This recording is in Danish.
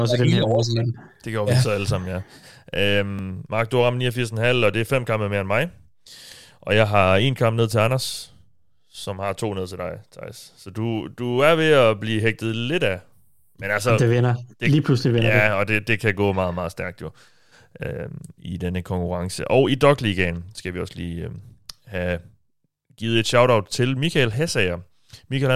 også i den her Men... Det vi ja. så alle sammen, ja. Øhm, Mark, du har ramt 89,5, og det er fem kampe mere end mig. Og jeg har en kamp ned til Anders, som har to ned til dig, Thijs. Så du, du er ved at blive hægtet lidt af men altså, det vinder. Det, Lige pludselig vinder Ja, det. og det, det kan gå meget, meget stærkt jo øhm, i denne konkurrence. Og i Dogligaen skal vi også lige øhm, have givet et shout-out til Michael Hessager. Michael